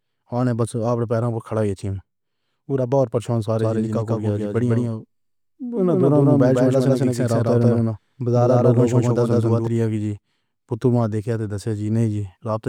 آنے بس اب روپے پر کھڑا ہو جائی۔ او رب اور پریشان سارے جی نکاح کریا جی بڑھیا دونوں موبائل ملا سے رابطہ ہے نہ۔ بازار لوگوں شوکوں کی سندھیا تریناں بجے کی جی فوٹو میں دیکھے تو جی نہیں جی رات